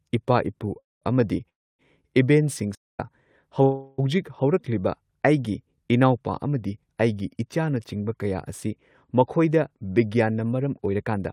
ꯏꯄꯥ ꯏꯄꯨ ꯑꯃꯗꯤ ꯏꯕꯦꯟꯁꯤꯡꯁꯤꯒ ꯍꯧꯖꯤꯛ ꯍꯧꯔꯛꯂꯤꯕ ꯑꯩꯒꯤ ꯏꯅꯥꯎꯄꯥ ꯑꯃꯗꯤ ꯑꯩꯒꯤ ꯏꯆꯥꯅꯆꯤꯡꯕ ꯀꯌꯥ ꯑꯁꯤ ꯃꯈꯣꯏꯗ ꯕꯤꯒ꯭ꯌꯥꯟꯅ ꯃꯔꯝ ꯑꯣꯏꯔꯀꯥꯟꯗ